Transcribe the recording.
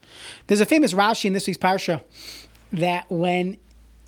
There's a famous Rashi in this week's parsha that when